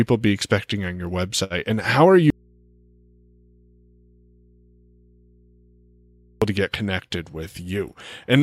people be expecting on your website? And how are you to get connected with you? And